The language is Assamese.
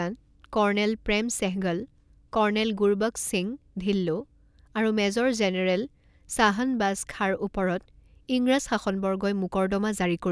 কৰ্ণেল প্ৰেম ছেহগল, কৰ্ণেল গুৰবক্স সিং ঢিল্লো আৰু মেজৰ জেনেৰেল শাহনবাজ খাঁৰ ওপৰত ইংৰাজ শাসনবৰ্গই মোকৰ্দমা জাৰি